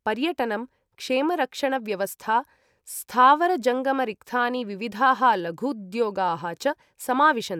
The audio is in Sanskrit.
पर्यटनं, क्षेमरक्षणव्यवस्था, स्थावरजङ्गमरिक्थानि, विविधाः लघूद्योगाः च समाविशन्ति।